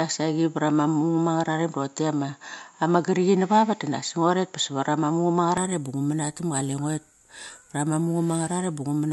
nak saqi barama mungam angararem rote ama gariqi navavat dinak si nguaret ba savar ama mungam angararem ba ngu manatam. Qalengo et brama mungam anga rarem ba ngu